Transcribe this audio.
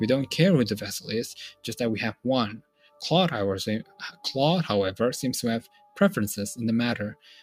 we don't care who the vessel is, just that we have one. Claude, however, Claude, however seems to have preferences in the matter.